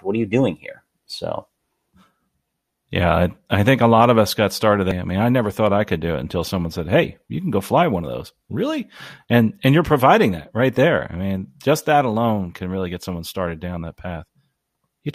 What are you doing here?" So yeah, I, I, think a lot of us got started I mean, I never thought I could do it until someone said, "Hey, you can go fly one of those." Really? And and you're providing that right there. I mean, just that alone can really get someone started down that path. You